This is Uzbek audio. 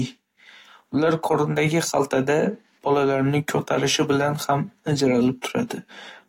Ular qornidagi xaltada bolalarini ko‘tarishi bilan ham ajralib turadi